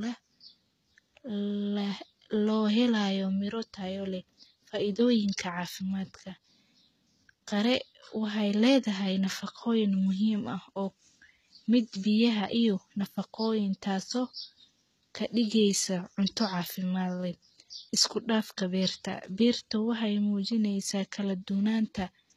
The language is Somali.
lo helayo miro tayo leh, faidoyiinka cafimaadka, qiire wexee ledhahay nafaqoyiin muhiim ah o miid biyaha iyo nafaqoyiin taso kadigeyso cunto cafiimad leh, iskudafka beerta, beertaa wexee mujineysaa kaladubnata